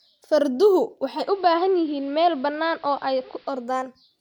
Farduhu waxay u baahan yihiin meel bannaan oo ay ku ordaan.